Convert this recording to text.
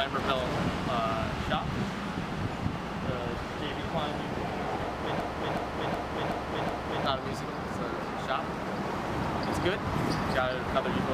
Lambertville uh, shop, the J.B. Klein Vintage not a musical, it's a shop. It's good. Got another ukulele.